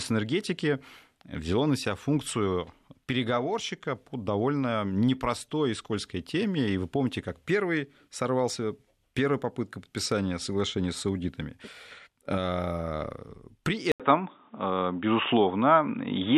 энергетики взяло на себя функцию переговорщика по довольно непростой и скользкой теме. И вы помните, как первый сорвался, первая попытка подписания соглашения с саудитами. А, при этом, а, безусловно,